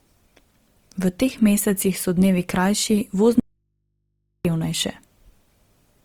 V teh mesecih so dnevi krajši, vozne zahtevnejše.